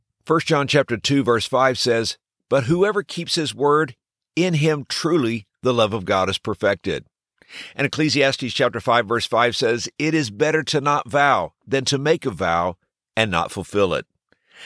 1 John chapter 2 verse 5 says, "But whoever keeps his word, in him truly the love of God is perfected." And Ecclesiastes chapter 5 verse 5 says, "It is better to not vow than to make a vow and not fulfill it."